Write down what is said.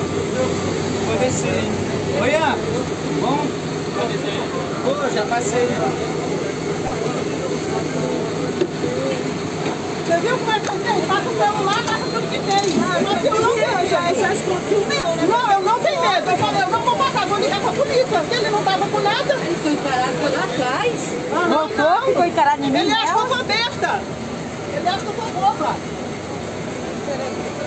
Vou descer, hein? Oi, vamos? Pô, já passei. Você viu como é que eu tenho? Passa tá o celular, lá, passa tá tudo que tem. Ah, mas eu não tenho, já, já escondi o meu, né? Não, eu não tenho medo. Eu falei, eu não vou passar, vou ligar pra polícia. Porque ele não tava com nada. Ele foi encarado lá atrás. Voltou? Ficou encarado em mim? Ele acha que eu sou besta. Ele acha que eu sou boba.